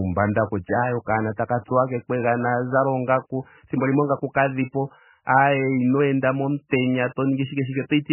nuumbanda kutya aaye okanona taka tsuwa kekwega na zale oongaku. thimbo limwe oongaku kadhipo. aaye ino enda momutenya to ningi shike shike. tashiti